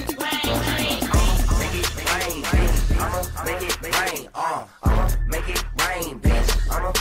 it rain, drink. I'ma make it rain, bitch. I'ma make it